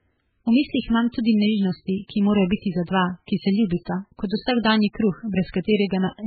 V mislih imam tudi nežnosti, ki morajo biti za dva, ki se ljubita, kot vsakdanji kruh, brez katerega naj